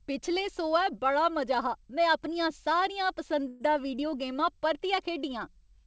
पिछले सोहै बड़ा मजा हा। में अपनियां सारियां पसंदीदा वीडियो गेमां परतियै खेढियां।